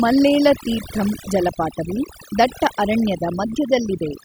ಮಲ್ಲೇಲ ತೀರ್ಥಂ ಜಲಪಾತವು ದಟ್ಟ ಅರಣ್ಯದ ಮಧ್ಯದಲ್ಲಿದೆ.